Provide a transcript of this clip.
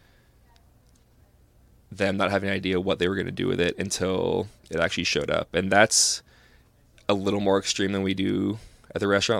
them not having an idea what they were going to do with it until it actually showed up. And that's a little more extreme than we do at the restaurant.